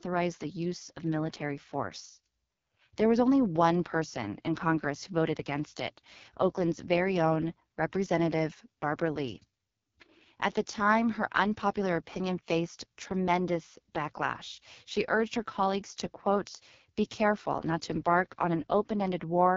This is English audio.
authorized the use of military force. There was only one person in Congress who voted against it Oakland's very own Representative Barbara Lee. At the time, her unpopular opinion faced tremendous backlash. She urged her colleagues to, quote, be careful not to embark on an open ended war